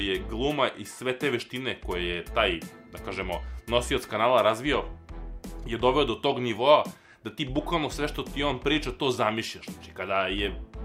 je gluma i sve te veštine koje je taj, da kažemo, nosioc kanala razvio, je doveo do tog nivoa da ti bukvalno sve što ti on priča to zamišljaš. Znači kada je